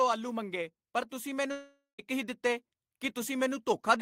ਆਲੂ ਮੰਗੇ ਪਰ ਤੁਸੀਂ ਮੈਨੂੰ ਇੱਕ ਹੀ ਦਿੱਤੇ! ਕੀ ਤੁਸੀਂ ਮੈਨੂੰ ਧੋਖਾ